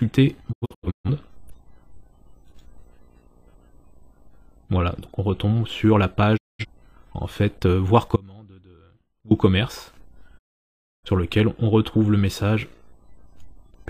consulter votre commande. Voilà, donc on retombe sur la page, en fait, euh, voir WooCommerce, sur lequel on retrouve le message